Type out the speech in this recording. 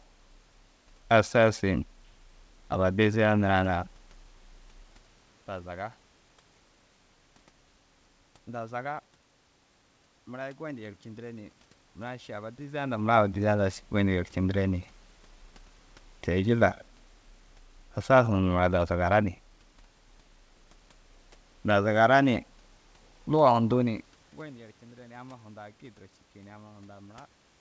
asasin aba diziya ndiraa ŋa dazaga. Dazaga mura i goyindu yercindire ni murai ši aba diziya ndaa mura aba diziya te- i jillar asas nduma dazagara ni. Dazagara ni luga hundu ni goyindu yercindire ni amma hundaa gii duro cikii ni amma hundaa mura